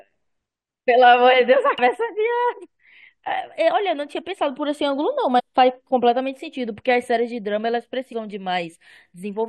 pelo amor de Deus, acaba essa. É, é, olha, eu não tinha pensado por esse ângulo, não, mas faz completamente sentido, porque as séries de drama elas precisam de mais